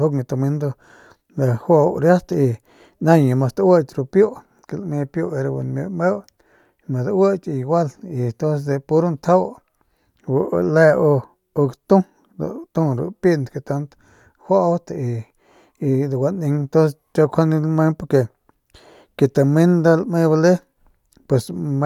ru tamen dajuau riat y naañ ma stauky ru piu lame piu era bu nami meu ma dauky igual y de pur njau bu le u gatu datu ru piint ke tant juaut y daguaneng y tuns kiau njuande lamap ke tamen nda lame bale pues meje